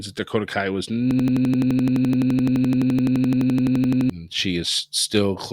that Dakota Kai was not and she is still